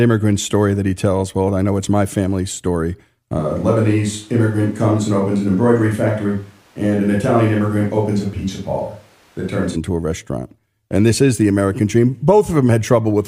immigrant story that he tells, well, I know it's my family's story. a Lebanese immigrant comes and opens an embroidery factory, and an Italian immigrant opens a pizza parlor that turns into a restaurant. And this is the American dream. Both of them had trouble with